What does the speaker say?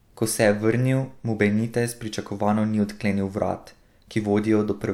Ko se je vrnil, mu Benitez pričakovano ni odklenil vrat, ki vodijo do